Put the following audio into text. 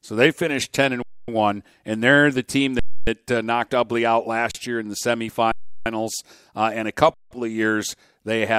So they finished 10 and 1, and they're the team that uh, knocked Ubly out last year in the semifinals. Uh, and a couple of years, they had